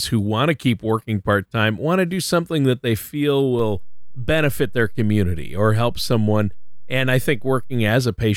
who want to keep working part time want to do something that they feel will benefit their community or help someone and I think working as a patient